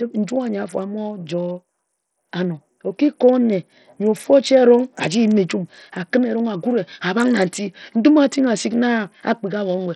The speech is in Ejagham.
ndip-nju a-mojoi anor. O-ki ko nne yor ofu o-chie, aji yim-a-jum akǝn erong agu-re, a-bak na nti. Ndum ating asik a-kpi-a-abon nwut.